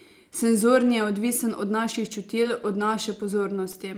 Senzorni je odvisen od naših čutil, od naše pozornosti.